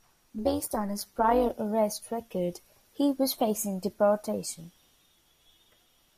Based on his prior arrest record, he was facing deportation.